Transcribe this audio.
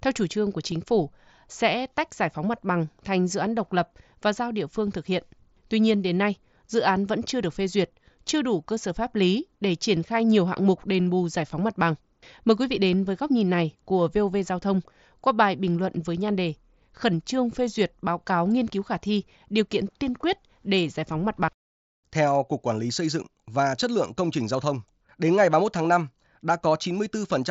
Theo chủ trương của chính phủ, sẽ tách giải phóng mặt bằng thành dự án độc lập và giao địa phương thực hiện. Tuy nhiên đến nay, dự án vẫn chưa được phê duyệt, chưa đủ cơ sở pháp lý để triển khai nhiều hạng mục đền bù giải phóng mặt bằng. Mời quý vị đến với góc nhìn này của VOV Giao thông qua bài bình luận với nhan đề Khẩn trương phê duyệt báo cáo nghiên cứu khả thi, điều kiện tiên quyết – để giải phóng mặt bằng. Theo Cục Quản lý Xây dựng và Chất lượng Công trình Giao thông, đến ngày 31 tháng 5 đã có 94%